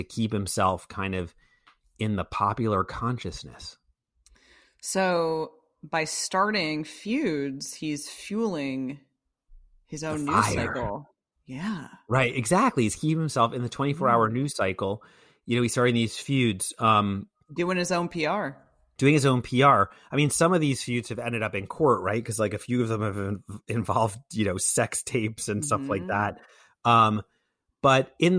keep himself kind of in the popular consciousness. So by starting feuds, he's fueling his own news cycle. Yeah. Right, exactly. He's keeping himself in the 24 hour mm-hmm. news cycle. You know, he's starting these feuds. Um, Doing his own PR doing his own PR. I mean, some of these feuds have ended up in court, right? Because like a few of them have involved, you know, sex tapes and stuff mm-hmm. like that. Um, but in